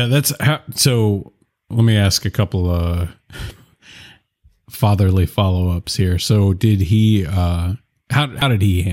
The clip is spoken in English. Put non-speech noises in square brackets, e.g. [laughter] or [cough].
that's how so let me ask a couple uh [laughs] fatherly follow-ups here. So did he uh how how did he